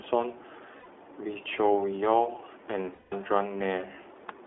Wee Cho Yaw and Chandran Nair